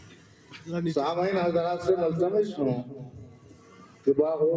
سامعین حضرات سے ملتمش ہوں کہ باہ ہوش